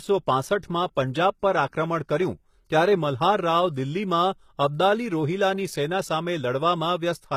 પાંસઠમાં પંજાબ પર આક્રમણ કર્યું, ત્યારે મલ્હાર રાવ દિલ્હીમાં અબ્દાલી રોહિલાની સેના સામે લડવામાં વ્યસ્ત